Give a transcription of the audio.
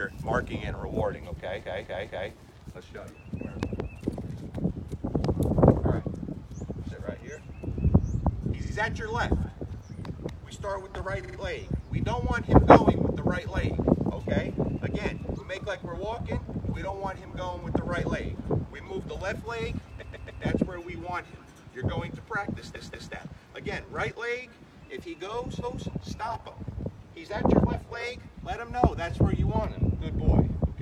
marking and rewarding, okay? Let's show you. All right, sit right here. He's at your left. We start with the right leg. We don't want him going with the right leg, okay? Again, we make like we're walking. We don't want him going with the right leg. We move the left leg, that's where we want him. You're going to practice that. Again, right leg, if he goes, stop him. He's at your left leg. Let him know that's where you want him. Good boy.